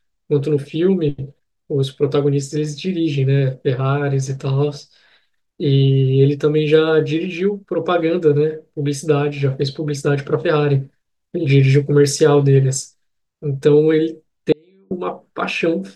quanto no filme, os protagonistas, eles dirigem, né, Ferraris e tal. E ele também já dirigiu propaganda, né? Publicidade, já fez publicidade para a Ferrari. Ele dirigiu o comercial deles. Então ele uma paixão